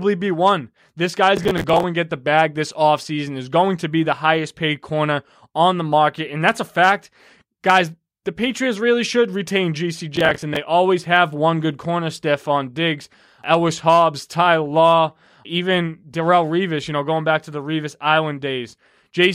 be one. This guy's going to go and get the bag this offseason, is going to be the highest paid corner on the market. And that's a fact. Guys, the Patriots really should retain JC Jackson. They always have one good corner, Stephon Diggs, Ellis Hobbs, Ty Law, even Darrelle Revis, you know, going back to the Revis Island days. JC